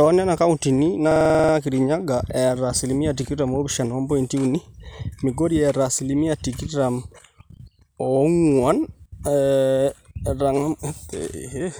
toonena kauntini naa kirinyaga eeta asilimia tikitam oopishana ompointi uni, migori eeta asilimia tikitam oopishana ompointi tikitam oopishana ompointi ong'wan etang'amutua imweyiaritin naapaasha alang inkulie